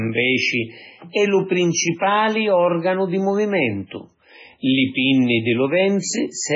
nveci è lu principali organu di muvimentu. Li pinni di lu ventri